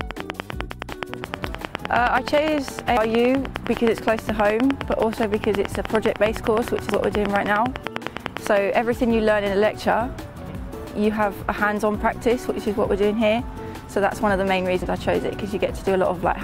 Uh, I chose ARU because it's close to home, but also because it's a project-based course, which is what we're doing right now. So everything you learn in a lecture, you have a hands-on practice, which is what we're doing here. So that's one of the main reasons I chose it, because you get to do a lot of like